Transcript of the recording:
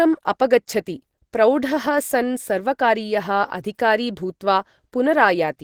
अपगच्छति, प्रौढः सन् सर्वकारीयः अधिकारी भूत्वा पुनरायाति।